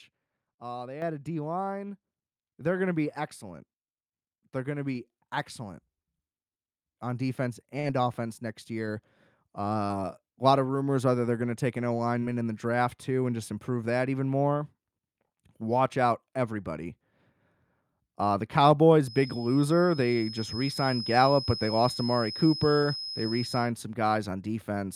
Uh, they add a D line. They're going to be excellent. They're going to be excellent on defense and offense next year. Uh, a lot of rumors are that they're going to take an alignment lineman in the draft too and just improve that even more. Watch out, everybody. Uh, the Cowboys, big loser. They just re signed Gallup, but they lost Amari Cooper. They re signed some guys on defense,